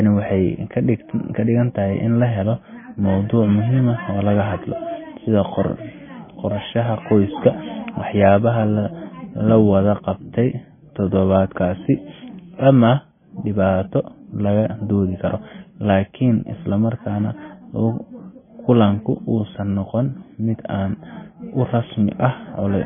waxay ka dhigan tahay in la helo mowduuc muhiim ah oo laga hadlo sida qorshaha qoyska, waxyaabaha la wada qabtay toddobaadkaas, ama dhibaato laga doodi karo laakiin isla markaana kulanku uusan noqon mid aad u rasmi ah